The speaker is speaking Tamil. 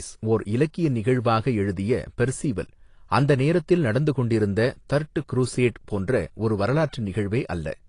ஓர் இலக்கிய நிகழ்வாக எழுதிய பெர்ஸீவல் அந்த நேரத்தில் நடந்து கொண்டிருந்த தர்ட் க்ரூஸேட் போன்ற ஒரு வரலாற்று நிகழ்வே அல்ல.